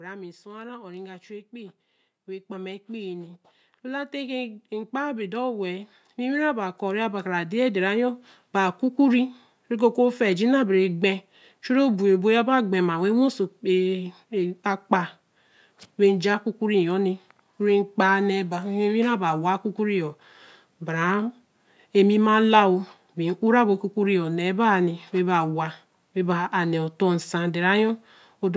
berã mi msũa rã'ɔ̃ ri mga chue kpii wekpamekpii. alula ti ki mkpaa be dɔɔ wɛɛ. winwira baa kara de derã yɔ baa kukuri ro kuo fɛɛji na bere gbɛ churo bui ebo yaba gbɛma we wosee ee akpa were ja akukuri yɔni nwii mkpaa nɛɛba we baa wa. wa ari nɛɛɔ tɔ ñsã dɛra yɔ̃.